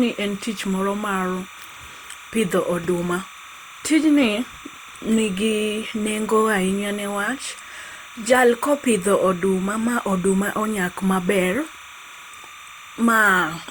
en tich moro mar pidho oduma. Tijni nigi nengo ahinya newach jal kopidho oduma ma oduma onyak maber, ma